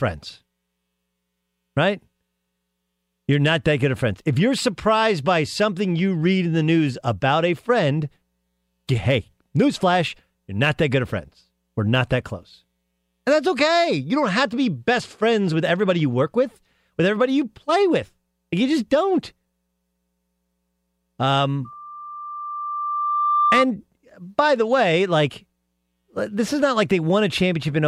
friends, right? You're not that good of friends. If you're surprised by something you read in the news about a friend, hey, newsflash, you're not that good of friends. We're not that close. And that's okay. You don't have to be best friends with everybody you work with, with everybody you play with. you just don't. Um, and by the way, like, this is not like they won a championship in